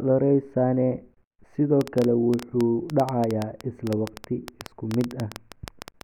Leroy Sane sidoo kale wuxuu dhacayaa isla waqti isku mid ah.